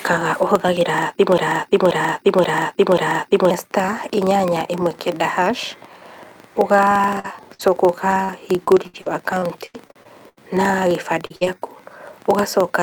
wĩkaga ũhũthagĩra thimũ star, inyanya, ĩmwe, kenda, hash ũgacoka ũkahingũrithio akaunti, na gĩbandĩ gĩaku, ũgacoka